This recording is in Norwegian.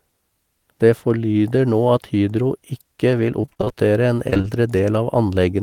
Det forlyder nå at Hydro ikke vil oppdatere en eldre del av anleggene